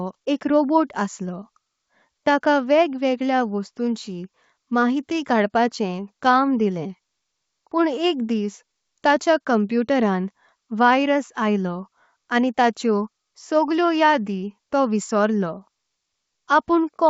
एक रोबोट असलो ताका वेग। वेळ्लया वस्तूंची माहिती काडपाचे काम दिलें पण एक दिस। ताच्या कॉम्प्युटरान व्हायरस आयलो आनी ताचेओ सगळेओ। यादि तो विसरलो आपण